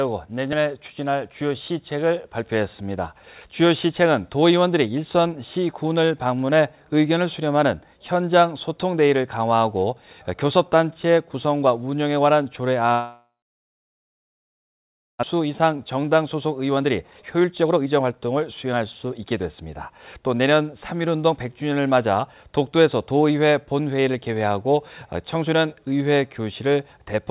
세우고 내년에 추진할 주요 시책을 발표했습니다. 주요 시책은 도의원들이 일선 시군을 방문해 의견을 수렴하는 현장 소통 대의를 강화하고 교섭단체 구성과 운영에 관한 조례안을 수 이상 정당 소속 의원들이 효율적으로 의정 활동을 수행할 수 있게 됐습니다. 또 내년 3.1운동 100주년을 맞아 독도에서 도의회 본회의를 개회하고 청소 주는 의회 교실을 대폭